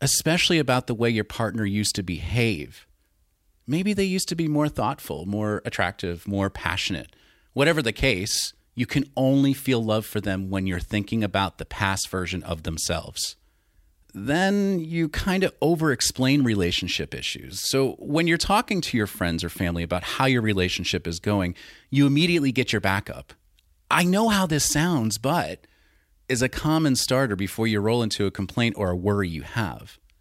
especially about the way your partner used to behave. Maybe they used to be more thoughtful, more attractive, more passionate. Whatever the case, you can only feel love for them when you're thinking about the past version of themselves. Then you kind of over explain relationship issues. So, when you're talking to your friends or family about how your relationship is going, you immediately get your backup. I know how this sounds, but is a common starter before you roll into a complaint or a worry you have.